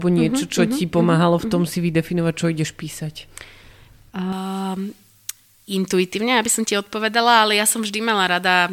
alebo mhm, niečo, čo uh-huh. ti pomáhalo v tom si vydefinovať, čo ideš písať? Um, intuitívne, aby som ti odpovedala, ale ja som vždy mala rada